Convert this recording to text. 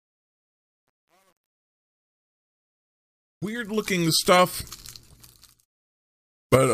So a lot of weird looking stuff, but